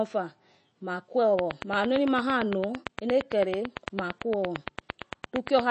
ofa. makuo, makakpa